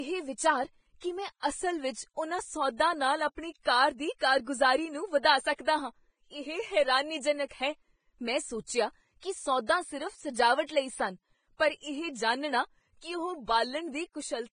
ਇਹ ਵਿਚਾਰ ਕੀ ਮੈਂ ਅਸਲ ਵਿੱਚ ਉਹਨਾਂ ਸੋਧਾਂ ਨਾਲ ਆਪਣੀ ਕਾਰ ਦੀ ਕਾਰਗੁਜ਼ਾਰੀ ਨੂੰ ਵਧਾ ਸਕਦਾ ਹਾਂ, ਇਹ ਹੈਰਾਨੀਜਨਕ ਹੈ ਮੈਂ ਸੋਚਿਆ ਕੀ ਸੋਧਾਂ ਸਿਰਫ਼ ਸਜਾਵਟ ਲਈ ਸਨ, ਪਰ ਇਹ ਜਾਣਨਾ ਕੀ ਉਹ ਬਾਲਣ ਦੀ ਕੁਸ਼ਲਤਾ